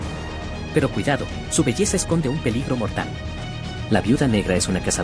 Pero cuidado, su belleza esconde un peligro mortal. La viuda negra es una cazadora